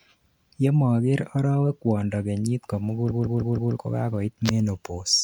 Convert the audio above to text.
yemoker arowek kwondo kenyit komugul kokakoit menopause